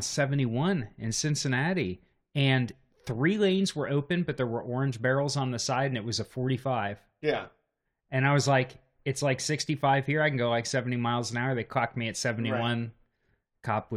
71 in Cincinnati, and three lanes were open, but there were orange barrels on the side, and it was a 45. Yeah, and I was like, it's like 65 here. I can go like 70 miles an hour. They clocked me at 71. Right. Cop